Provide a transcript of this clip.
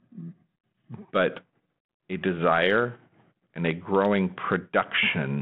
but a desire and a growing production